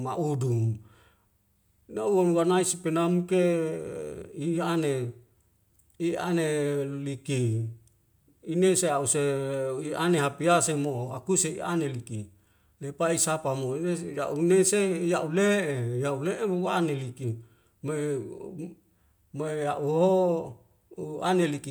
ma'udui nauam wanais penamuke i ane i ane liki inese a'use i ane hapiase moho akuse i'ane liki lepai sapa mo ya'ule'e ya'ule'e momo aniliki me ugk me a hoho u ane liki